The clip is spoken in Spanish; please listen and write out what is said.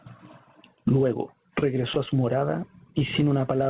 Luego, regresó a su morada y sin una palabra